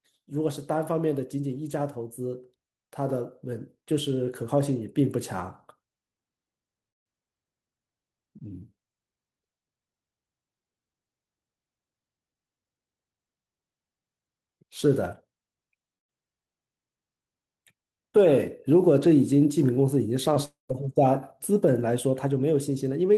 如果是单方面的仅仅一家投资，它的稳就是可靠性也并不强。嗯，是的。对，如果这已经记名公司已经上市四家，资本来说他就没有信心了，因为